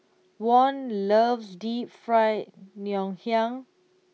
Von loves Deep Fried Ngoh Hiang